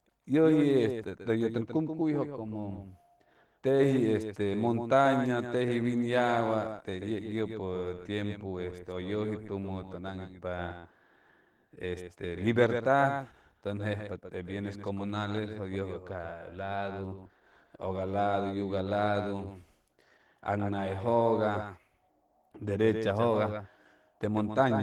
Yoji este ye long cumuyju teji este montaña teji wing yawa tec yec yepo tiempu este o yoji tumo long an’itpa este libertad long jepa bienes comungales jo joga ca lado oga lado yuga lado annaejoga derecho joga te montaña